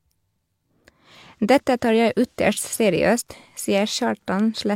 Dette tar jeg ytterst seriøst, sier Kjartan